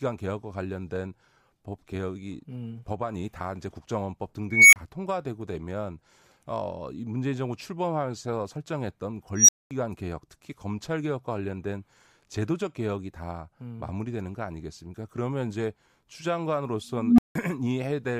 개혁과 관련된 법 개혁이 음. 법안이 다 이제 국정원법 등등이 다 통과되고 되면 어, 이 문재인 정부 출범하면서 설정했던 권력기관 개혁, 특히 검찰 개혁과 관련된 제도적 개혁이 다 음. 마무리되는 거 아니겠습니까? 그러면 이제 추장관으로서는 이해야 해될